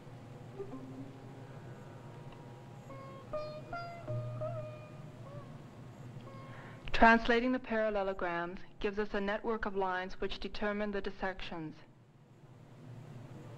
Translating the parallelograms gives us a network of lines which determine the dissections.